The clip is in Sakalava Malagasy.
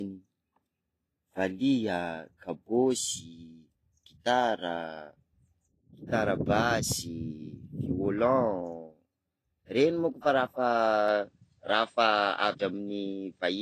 valiha, kabôsy, gitara, gitara basy, violon reny manko ra fa raha afa avy amy